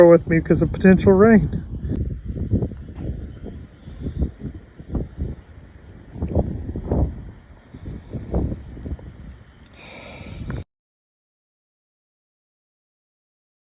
with me because of potential rain.